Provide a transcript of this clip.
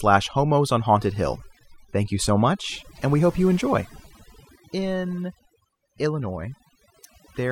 slash homos on haunted hill. Thank you so much, and we hope you enjoy. In Illinois, there